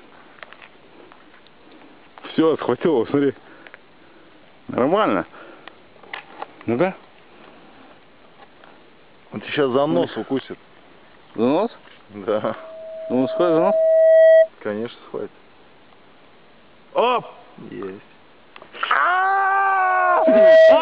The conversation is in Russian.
Все, схватил его, смотри. Нормально. Ну да. Он тебя сейчас за нос укусит. За нос? Да. Ну он схватит за нос? Конечно, схватит. Оп! Есть. А! Ты че,